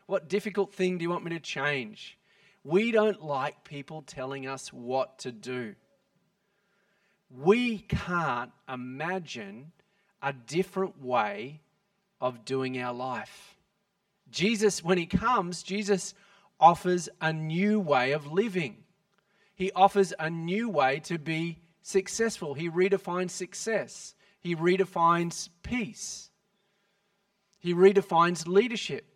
What difficult thing do you want me to change? We don't like people telling us what to do. We can't imagine a different way of doing our life. Jesus, when he comes, Jesus offers a new way of living. He offers a new way to be successful. He redefines success. He redefines peace. He redefines leadership.